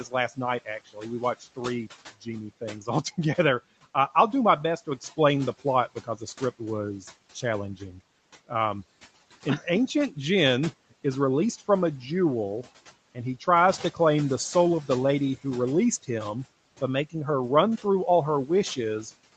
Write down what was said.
this last night. Actually, we watched three genie things all together. Uh, I'll do my best to explain the plot because the script was challenging. Um, an ancient jinn is released from a jewel, and he tries to claim the soul of the lady who released him by making her run through all her wishes because